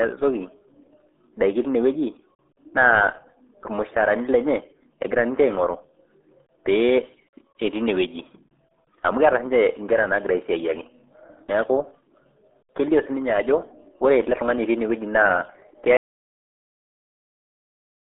daikin teine wueji naa ilimusharani lenye egira aing'oru, keeta sii ninche nkera naagira aisiyuakk. neeku ore ele tungani otii ene wueji naa